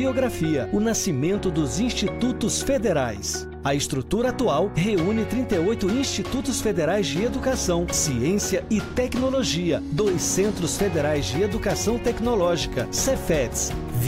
biografia, o nascimento dos Institutos Federais. A estrutura atual reúne 38 institutos federais de educação, ciência e tecnologia, dois centros federais de educação tecnológica, Cefets,